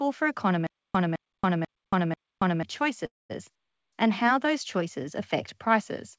for economists make choices and how those choices affect prices.